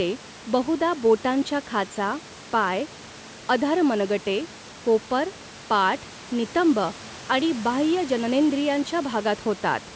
बहुधा बोटांच्या खाचा, पाय, अधर मनगटे, कोपर, पाठ, नितंब आणि बाह्य जननेंद्रियांच्या भागात होतात.